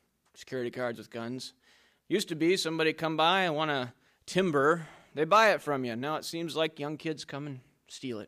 Security guards with guns. Used to be somebody come by and want a timber, they buy it from you. Now it seems like young kids come and steal it.